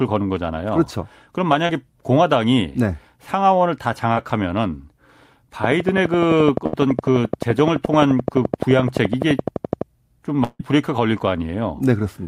거는 거잖아요. 그렇죠. 그럼 만약에 공화당이 네. 상하원을 다 장악하면은 바이든의 그 어떤 그 재정을 통한 그 부양책 이게 좀 많이 브레이크 걸릴 거 아니에요. 네, 그렇습니다.